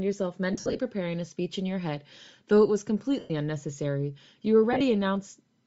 yourself mentally preparing a speech in your head, though it was completely unnecessary. You already announced